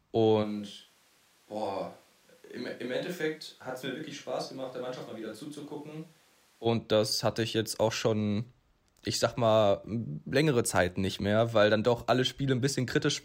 Und boah, im, im Endeffekt hat es mir wirklich Spaß gemacht, der Mannschaft mal wieder zuzugucken. Und das hatte ich jetzt auch schon, ich sag mal, längere Zeit nicht mehr, weil dann doch alle Spiele ein bisschen kritisch